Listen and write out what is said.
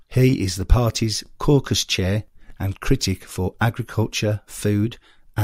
He is the party's Caucus Chair and critic for Agriculture, Food